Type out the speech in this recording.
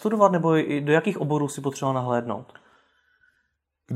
nastudovat, nebo do jakých oborů si potřeboval nahlédnout?